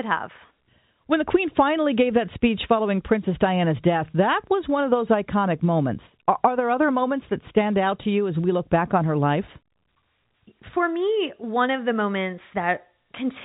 have. When the Queen finally gave that speech following Princess Diana's death, that was one of those iconic moments. Are, are there other moments that stand out to you as we look back on her life? For me, one of the moments that